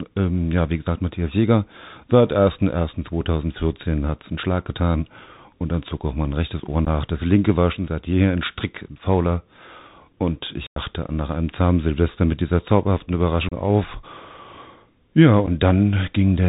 Ähm, ja, wie gesagt, Matthias Jäger. Seit 01.01.2014 hat es einen Schlag getan und dann zog auch mein rechtes Ohr nach. Das linke war schon seit jeher ein Strick fauler und ich wachte nach einem zahmen Silvester mit dieser zauberhaften Überraschung auf ja, und dann ging der